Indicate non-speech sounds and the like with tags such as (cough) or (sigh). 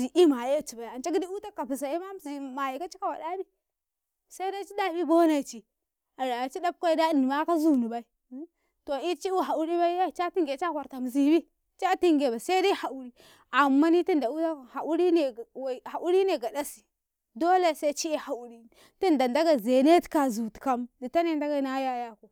mizi'i ma ecibaiance gidi eutaka ka fizayema mizi maye kaci ka waɗabi sedai ci dafi boneci a rayuwa ci ɗafkaye da inima ka zunibai (hesitation) in ci eu haquri baiye ca tingeci a kwarta mizibi, ca tingebai sede haquri ammani tunda eutakau haqurine gaɗ wai haqurine gaɗasi dole se ci e haquri tinda ndagei zene tika a zutukam titane ndagei na yayaku,